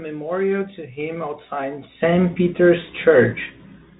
memorial to him outside Saint Peter's Church,